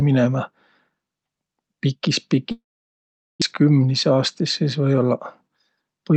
minemä pikis-pikis Kümnis aastis, sis või-ollaq